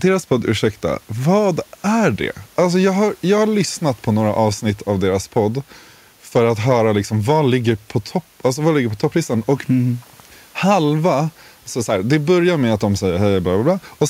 deras podd, ursäkta, vad är det? Alltså jag har, jag har lyssnat på några avsnitt av deras podd för att höra liksom vad ligger på topp, alltså vad ligger på topplistan och mm halva, så, så här, det börjar med att de säger hej bla bla bla och